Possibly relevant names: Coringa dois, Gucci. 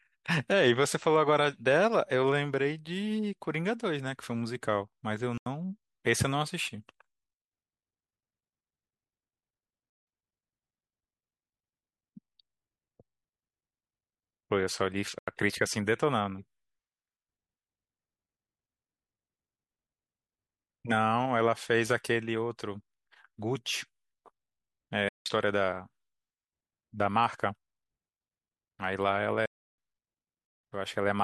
É, e você falou agora dela, eu lembrei de Coringa dois, né? Que foi um musical, mas eu não. Esse eu não assisti. Foi, eu só li a crítica assim detonando. Não, ela fez aquele outro, Gucci, é, história da, da marca. Aí lá ela eu acho que ela é